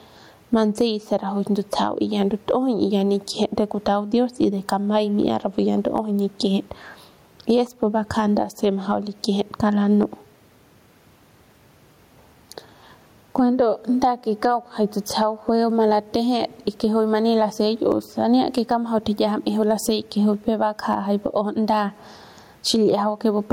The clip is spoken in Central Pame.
mantsey se rajuik ndutsajau y ya ndutujuñ y nikijit de kutau dios y de kamay mi'ia rapu ya ndu'ujuñ nikijit y es pu bakja nda se majau likijit kauk lanu'u cuando nda kauk jay tutsajau jueu malatejet que juy mani laseik o sania que kauk majau tiyajam que juy laseik juy peuk bakja que larajaun nda xil'iajau que bupai